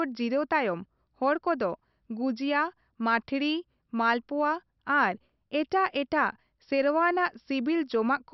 ᱡᱤᱨᱟᱹᱣ ᱛᱟᱭᱚᱢ, ᱦᱚᱲ ᱠᱚᱫᱚ ᱜᱩᱡᱤᱭᱟ, ᱢᱟᱴᱷᱲᱤ, ᱢᱟᱞᱯᱩᱣᱟ ᱟᱨ ᱮᱴᱟᱜ ᱮᱴᱟᱜ ᱥᱮᱨᱣᱟᱱᱟᱜ ᱥᱤᱵᱤᱞ ᱡᱚᱢᱟᱜ